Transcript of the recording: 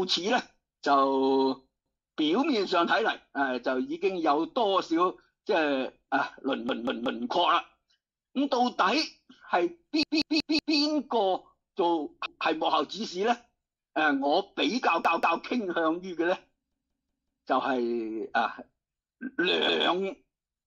此咧，就表面上睇嚟，誒就已经有多少即系啊轮廓啦。咁到底系边个做系幕后指示咧？誒，我比较倾向于嘅咧，就系啊两